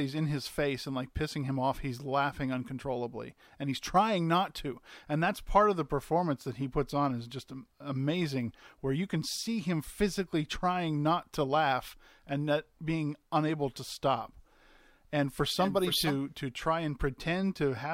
in his face and like pissing him off, he's laughing uncontrollably and he's trying not to. And that's part of the performance that he puts on is just amazing where you can see him physically trying not to laugh and not being unable to stop. And for somebody and for some- to to try and pretend to have